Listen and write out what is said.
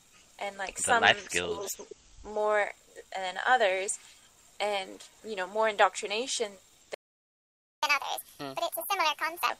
and like the some skills more than others and you know more indoctrination than others mm. but it's a similar concept